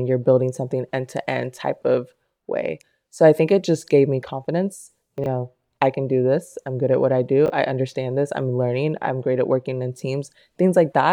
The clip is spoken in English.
you're building something end to end type of way. So I think it just gave me confidence. You know, I can do this. I'm good at what I do. I understand this. I'm learning. I'm great at working in teams, things like that.